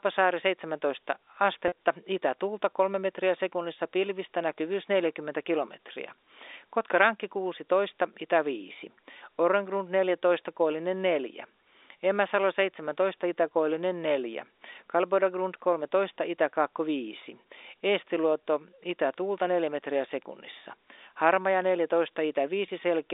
Haapasaari 17 astetta, itätuulta 3 metriä sekunnissa, pilvistä näkyvyys 40 kilometriä. Kotka rankki 16, itä 5, Orrengrund 14, Koillinen 4. Emäsalo 17, Itäkoillinen 4, Kalboda Grund 13, Itäkaakko 5, Eestiluoto Itätuulta 4 metriä sekunnissa, Harmaja 14, Itä 5, Selkeää